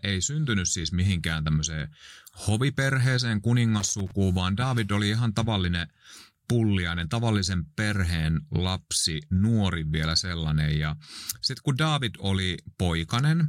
ei syntynyt siis mihinkään tämmöiseen hoviperheeseen, kuningassukuun, vaan David oli ihan tavallinen pulliainen, tavallisen perheen lapsi, nuori vielä sellainen. Ja sitten kun David oli poikanen,